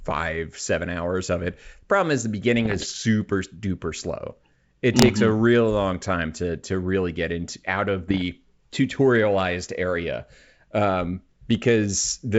five, seven hours of it. The problem is the beginning is super duper slow. It takes mm-hmm. a real long time to to really get into out of the tutorialized area um, because